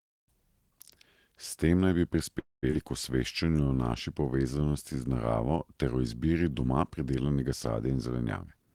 S tem naj bi prispevali k osveščanju o naši povezanosti z naravo ter o izbiri doma pridelanega sadja in zelenjave.